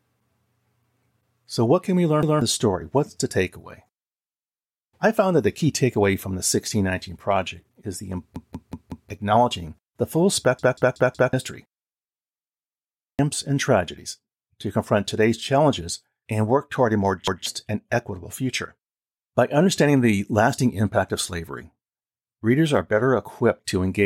So, what can we learn from this story? What's the takeaway? I found that the key takeaway from the 1619 Project is the importance of acknowledging the full spectrum of American history, with its triumphs and tragedies, to confront today's challenges and work toward a more just and equitable future. By understanding the lasting impact of slavery, readers are better equipped to engage